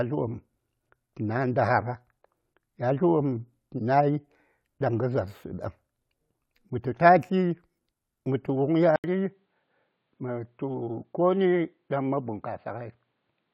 wopm tə na ndarara yatl wopm tə nayi ɗaŋ kə za:rsə ɗaŋ mətu taki, mətu wuŋ yari, mətu koni ɗaŋ ma bunkasa ŋai